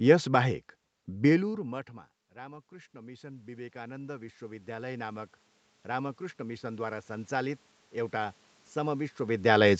यसबाहेक बेलुर मठमा रामकृष्ण मिसन विवेकानन्द विश्वविद्यालय नामक रामकृष्ण मिसनद्वारा सञ्चालित एउटा समविश्वविद्यालय